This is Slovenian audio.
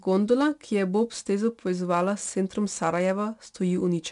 Gondola, ki je bob stezo povezovala s centrom Sarajeva, stoji